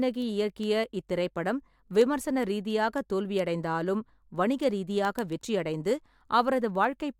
கின்னகி இயக்கிய இத்திரைப்படம் விமர்சன ரீதியாக தோல்வியடைந்தாலும், வணிக ரீதியாக வெற்றியடைந்து அவரது வாழ்க்கைப்பணியை